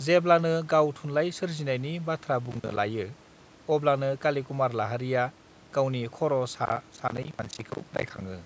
जेब्लानो गाव थुनलाइ सोरजिनायनि बाथ्रा बुंनो लायो अब्लानो काली कुमार लाहारीया गावनि खर सा सानै मानसिखौ रायगंङो